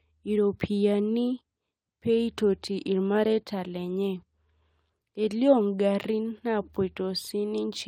ropiyani peitoti irmareta lenye elio ngarin napoito sininche